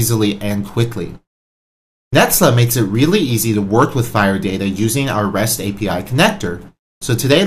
easily and quickly. Nexla makes it really easy to work with FHIR data using our REST API connector. So today